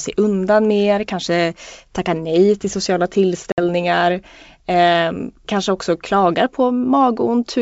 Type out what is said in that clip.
sig undan mer, kanske tackar nej till sociala tillställningar, eh, kanske också klagar på magont,